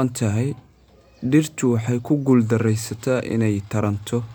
tahay, dhirtu waxay ku guuldareysataa inay taranto.